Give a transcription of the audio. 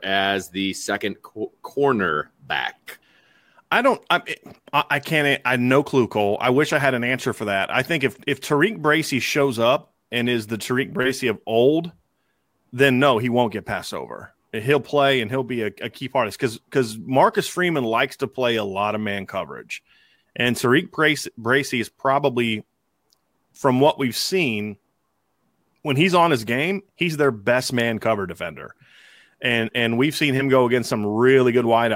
as the second co- cornerback? I don't. I, I can't. I no clue, Cole. I wish I had an answer for that. I think if if Tariq Bracy shows up and is the Tariq Bracy of old, then no, he won't get passed over. He'll play and he'll be a, a key part of this because because Marcus Freeman likes to play a lot of man coverage, and Tariq Bracy is probably, from what we've seen, when he's on his game, he's their best man cover defender and and we've seen him go against some really good wideouts.